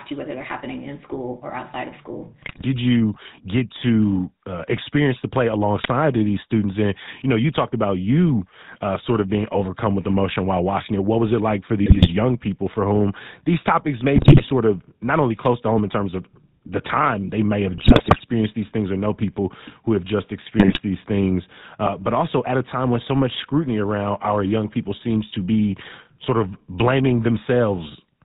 you whether they're happening in school or outside of school did you get to uh, experience the play alongside of these students and you know you talked about you uh, sort of being overcome with emotion while watching it what was it like for these young people for whom these topics may be sort of not only close to home in terms of the time they may have just experienced these things or know people who have just experienced these things uh, but also at a time when so much scrutiny around our young people seems to be sort of blaming themselves